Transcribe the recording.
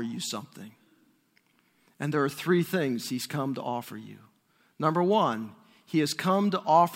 you something. And there are three things he's come to offer you. Number one, he has come to offer